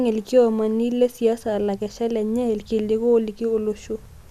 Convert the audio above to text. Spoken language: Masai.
lkiomani le siasa lakeshak lenye lkiliku ooliki olosho